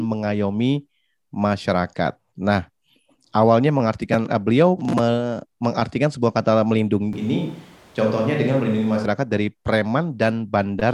hmm. mengayomi masyarakat. Nah, awalnya mengartikan eh, beliau me, mengartikan sebuah kata melindungi ini contohnya dengan melindungi masyarakat dari preman dan bandar